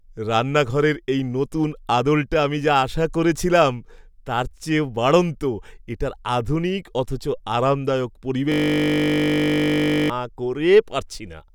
রান্নাঘরের এই নতুন আদলটা আমি যা আশা করেছিলাম তার চেয়ে বাড়ন্ত; এটার আধুনিক অথচ আরামদায়ক পরিবেশের না করে পারছি না।